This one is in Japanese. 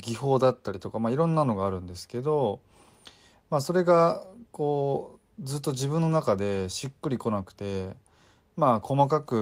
技法だったりとか、まあ、いろんなのがあるんですけど、まあ、それがこうずっと自分の中でしっくりこなくてまあ細かく、